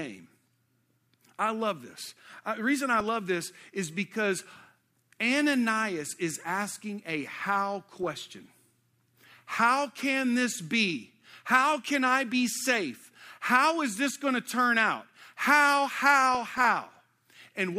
name. I love this. Uh, the reason I love this is because Ananias is asking a how question. How can this be? How can I be safe? How is this going to turn out? How, how, how? And